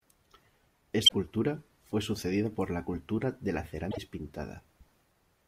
Esta cultura fue sucedida por la cultura de la cerámica gris pintada.